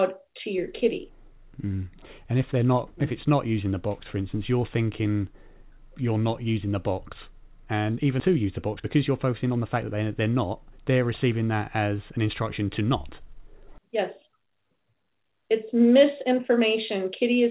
out to your kitty. Mm. And if they're not, if it's not using the box, for instance, you're thinking you're not using the box, and even to use the box, because you're focusing on the fact that they they're not, they're receiving that as an instruction to not. Yes, it's misinformation. Kitty is